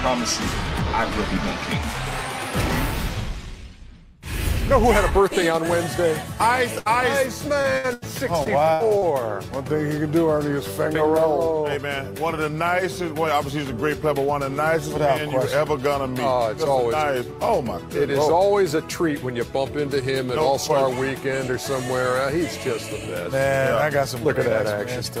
promise you, I will be Dunk King. You know who had a birthday on Wednesday? Ice, Ice. Man at 64. Oh, wow. One thing he can do, Ernie, is finger roll. Hey, man, one of the nicest, well, obviously he's a great player, but one of the nicest Without men question. you're ever going to meet. Oh, it's Just always. Nice. Oh, my God. It is oh. always a treat when you bump into him at no All-Star Weekend or somewhere. Uh, he's just the best. Man, yeah. I got some Look at that action. Still.